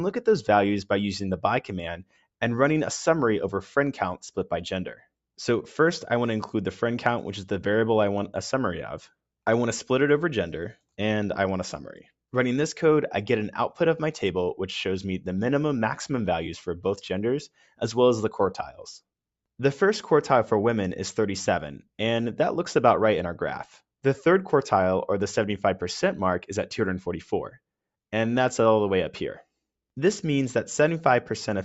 look at those values by using the by command and running a summary over friend count split by gender. So first I want to include the friend count, which is the variable I want a summary of. I want to split it over gender, and I want a summary. Running this code, I get an output of my table, which shows me the minimum maximum values for both genders, as well as the quartiles. The first quartile for women is 37, and that looks about right in our graph. The third quartile, or the 75% mark, is at 244, and that's all the way up here. This means that 75% of